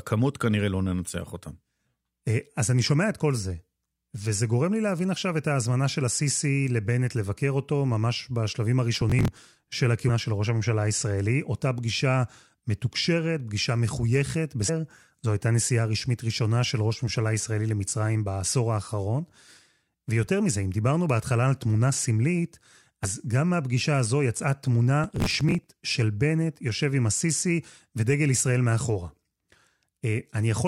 בכמות כנראה לא ננצח אותם. אה, אז אני שומע את כל זה, וזה גורם לי להבין עכשיו את ההזמנה של הסיסי לבנט לבקר אותו ממש בשלבים הראשונים של הכהונה של ראש הממשלה הישראלי, אותה פגישה מתוקשרת, פגישה מחויכת בספטמבר. זו הייתה נסיעה רשמית ראשונה של ראש ממשלה ישראלי למצרים בעשור האחרון. ויותר מזה, אם דיברנו בהתחלה על תמונה סמלית, אז גם מהפגישה הזו יצאה תמונה רשמית של בנט יושב עם הסיסי ודגל ישראל מאחורה. אה, אני יכול